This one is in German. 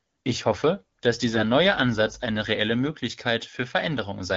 Ich hoffe, dass dieser neue Ansatz eine reelle Möglichkeit für Veränderungen sein